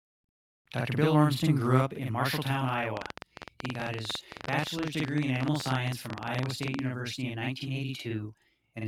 Dr. Bill Ormston grew up in Marshalltown, Iowa. He got his bachelor's degree in animal science from Iowa State University in 1982 and